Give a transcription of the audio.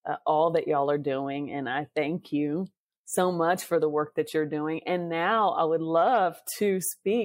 uh, all that y'all are doing. And I thank you so much for the work that you're doing. And now I would love to speak